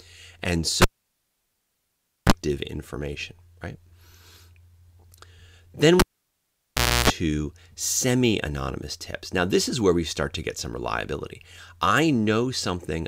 and so predictive information, right? Then to semi anonymous tips. Now, this is where we start to get some reliability. I know something